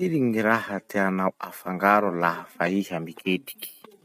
Firy gny raha tianao afangaro laha fa iha miketriky?